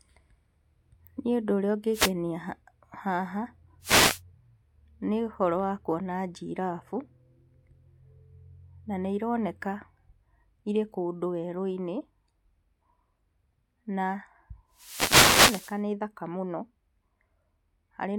Nĩi ũndũ ũrĩa ũngĩngenia haha, nĩ ũhoro wa kuona Girraffe na nĩ ironeka irĩ kũndũ werũinĩ, na nĩ ironeka nĩ thaka mũno. Harĩ